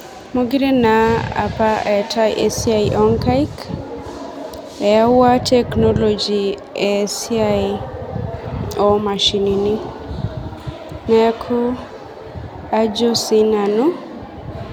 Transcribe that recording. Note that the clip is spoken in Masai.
mekute na apa eatae esiai onkaik eyawua technology esiai omashinini neaku ajo na sinanu